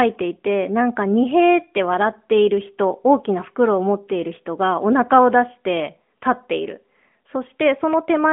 えていてなんかにへーって笑っている人大きな袋を持っている人がお腹を出して立っているそしてその手前